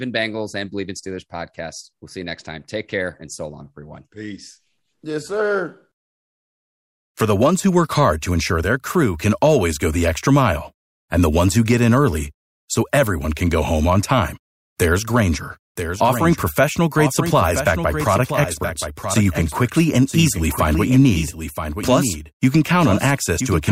in Bengals and Bleav in Steelers podcast. We'll see you next time. Take care and so long, everyone. Peace. Yes, sir. For the ones who work hard to ensure their crew can always go the extra mile and the ones who get in early so everyone can go home on time, there's Grainger, offering professional grade supplies backed by product experts so you can quickly and easily find what you need. Plus, you can count on access to a